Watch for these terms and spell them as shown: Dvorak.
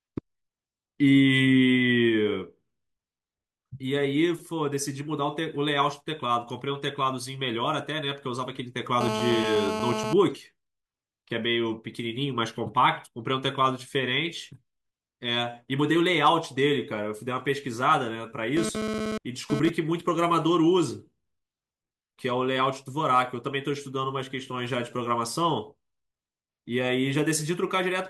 E, e aí, pô, decidi mudar o, te- o layout do teclado. Comprei um tecladozinho melhor até, né? Porque eu usava aquele teclado de notebook, que é meio pequenininho, mais compacto. Comprei um teclado diferente É, e mudei o layout dele, cara. Eu fui dar uma pesquisada, né, para isso e descobri que muito programador usa, que é o layout do Dvorak. Eu também estou estudando umas questões já de programação e aí já decidi trocar direto